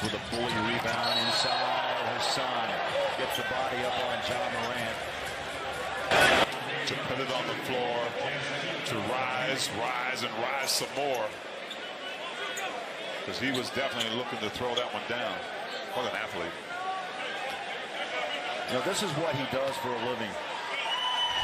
with a bully rebound inside. Hassan gets the body up on Ja Morant. To put it on the floor, to rise, rise, and rise some more. Because he was definitely looking to throw that one down. What an athlete. You know, this is what he does for a living. I